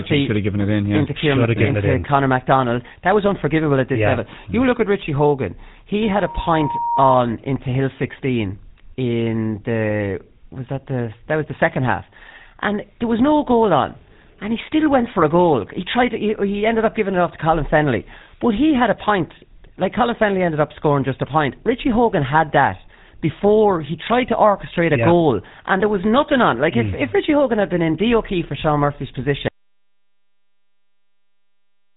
Murphy should have given it in. Yeah. Into, Kieran, into in. Conor McDonald. That was unforgivable at this yeah. level. You look at Richie Hogan. He had a pint on into Hill 16 in the was that the that was the second half, and there was no goal on and he still went for a goal. He tried. To, he, he ended up giving it off to Colin Fennelly, but he had a point. Like Colin Fennelly ended up scoring just a point. Richie Hogan had that before he tried to orchestrate a yeah. goal, and there was nothing on. Like if, mm. if Richie Hogan had been in DOK for Sean Murphy's position